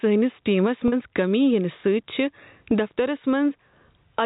سٲنس ٹیمس منٛز کمی یِنہٕ سۭتۍ چھ دفترس منٛز